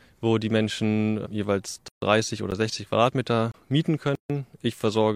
wo die Menschen jeweils 30 oder 60 Quadratmeter mieten können. Ich versorge